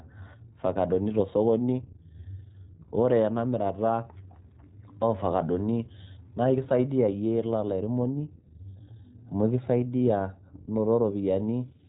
fakadoni tosokoni ore ena mirata oofakadoni naa ikisaidiyia yie ira olairemoni amu ikisaidiyia inoto iropiyiani